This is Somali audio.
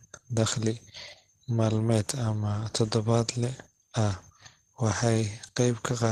dakhli maalmeed ama toddobaadle ah, waxay qayb